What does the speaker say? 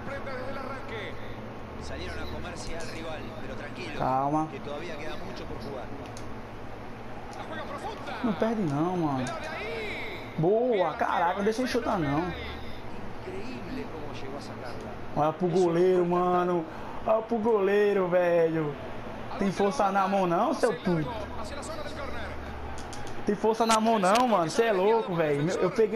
Salieron a comerse al rival, pero tranquilo, Calma. que todavía queda mucho por jugar. Não perde não, mano. Boa, caraca, deixa ele chutar não. Olha pro goleiro, mano. Olha pro goleiro, velho. Tem força na mão não, seu puto? Tem força na mão não, mano. Você é louco, velho. Eu peguei